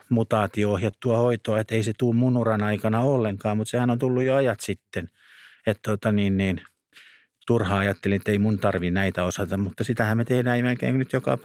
mutaatio-ohjattua hoitoa, että ei se tule mun uran aikana ollenkaan, mutta sehän on tullut jo ajat sitten. Että tuota, niin, niin, turhaa ajattelin, että ei mun tarvi näitä osata, mutta sitähän me tehdään melkein nyt joka